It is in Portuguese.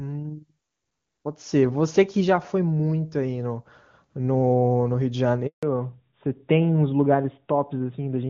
Hum, pode ser. Você que já foi muito aí no, no, no Rio de Janeiro, você tem uns lugares tops assim da